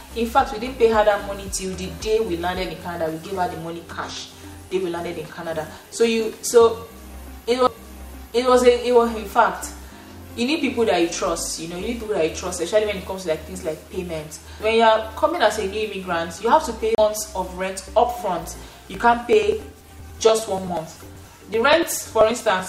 in fact we didn't pay her that money till the day we landed in canada we gave her the money cash if you landed in Canada. So you so it was a it was in fact you need people that you trust you know you need people that you trust especially when it comes to like things like payments when you're coming as a new immigrant you have to pay months of rent upfront you can't pay just one month the rent for instance